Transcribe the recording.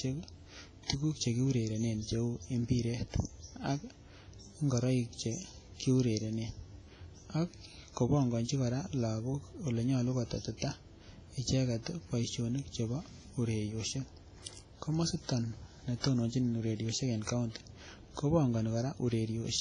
tukuk chekiurerenen cheu mbiret a ingoroik che kiurerenen ak kobongonchi kora lokok olenyolu kotetita icheket boishonik chebo urerioshek, komositon nitononchin urerioshek en county kobongoni kora urerioshek